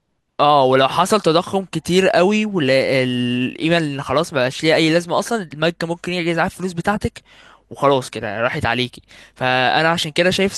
اه ولو حصل تضخم كتير قوي والقيمه اللي خلاص ما بقاش ليها اي لازمه اصلا البنك ممكن يجي يزعل الفلوس بتاعتك وخلاص كده راحت عليكي فانا عشان كده شايف